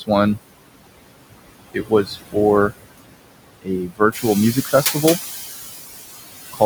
one. It was for a virtual music festival called